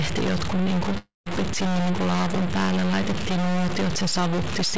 Tehtiin jotkut niin kuin tarpit sinne niin kuin laavun päälle, laitettiin nuotiot, se savutti